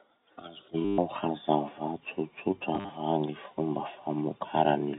Azonao hazavà tsotsotra va gny fomba famokaran'ny